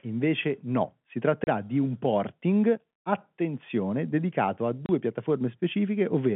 invece no, si tratterà di un porting, attenzione, dedicato a due piattaforme specifiche, ovvero